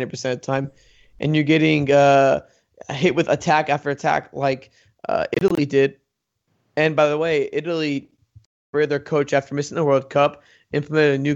of the time, and you're getting uh, hit with attack after attack like uh, Italy did? And by the way, Italy rid of their coach after missing the World Cup, implemented a new